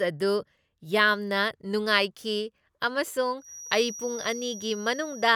ꯑꯗꯨ ꯌꯥꯝꯅ ꯅꯨꯡꯉꯥꯏꯈꯤ ꯑꯃꯁꯨꯡ ꯑꯩ ꯄꯨꯡ ꯑꯅꯤꯒꯤ ꯃꯅꯨꯡꯗ